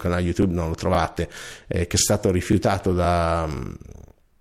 canale YouTube, non lo trovate, eh, che è stato rifiutato da,